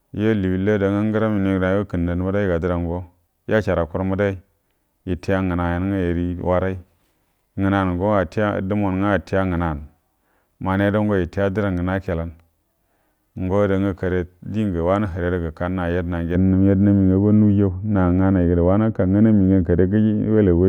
Yo libillah ada ngaram ninə yilan ikənnə da nə mbədaiga dərango yashara kurə inbədav itiga ngənaiyan nga yari warai ngənan go atiya dumuwan go ati ya ngənan manedan go itiya drangə nakiyalanə ngo ada nga kare dingə wanə hirerə gəka na yadəna ngen num yadəna ngaguwa nuwujau na nganai də wannə gəka nganam ngenə kare gəji waleguwa